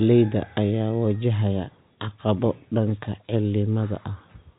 Beeralayda ayaa wajahaya caqabado dhanka cimilada ah.